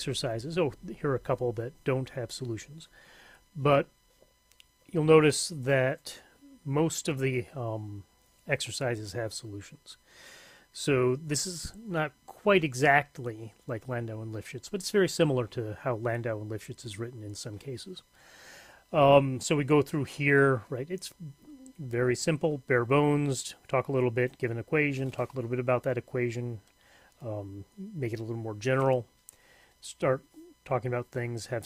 exercises. Oh, here are a couple that don't have solutions. But you'll notice that most of the um, exercises have solutions. So this is not quite exactly like Landau and Lifshitz, but it's very similar to how Landau and Lifshitz is written in some cases. Um, so we go through here, right? It's very simple, bare bones. Talk a little bit, give an equation, talk a little bit about that equation, um, make it a little more general. Start talking about things, have